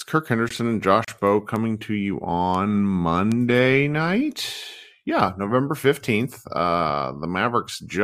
Kirk Henderson and Josh Bowe coming to you on Monday night. Yeah, November 15th. Uh, the Mavericks